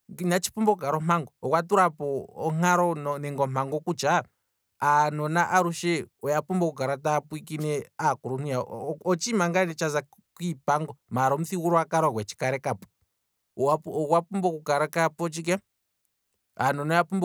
inatshi pumbwa oku kala ompango, ogwa tulapo onkalo kutya, aanona alushe oya pumbwa oku kala taya pwiikine aakuluntu yawo, otshiima tsaza ngaa kiipango, maala omuthigululwa kalo gwetshi kalekapo, ogwa pumbwa oku kalekapo tshike, aanona oya pumbwa